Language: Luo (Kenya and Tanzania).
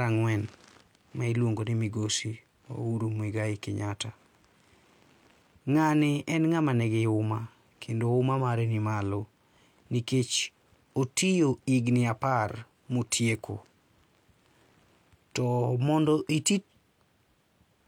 ang'wen ma iluongo ni migosi Uhuru Mwigai Kenyatta. Ng'ani en ng'ama nigi huma kendo huma mare nimalo nikech otiyo higni apar motieko to mondo iti